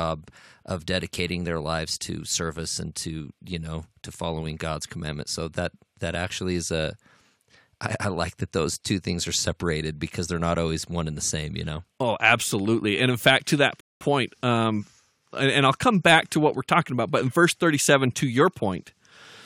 job of dedicating their lives to service and to you know to following God's commandments so that that actually is a I, I, like that those two things are separated because they're not always one and the same, you know? Oh, absolutely. And in fact, to that point, um, and, and, I'll come back to what we're talking about, but in verse 37, to your point,